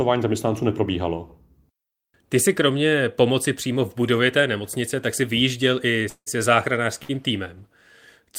zaměstnanců neprobíhalo. Ty si kromě pomoci přímo v budově té nemocnice, tak si vyjížděl i záchranářským týmem. Co